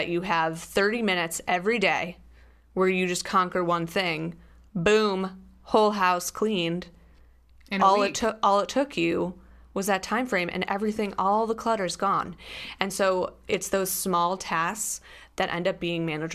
you have 30 minutes every day where you just conquer one thing. Boom, whole house cleaned. In all it took all it took you was that time frame and everything all the clutter's gone. And so it's those small tasks that end up being